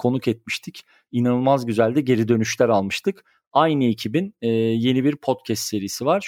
konuk etmiştik. İnanılmaz güzel de geri dönüşler almıştık. Aynı ekibin e, yeni bir podcast serisi var.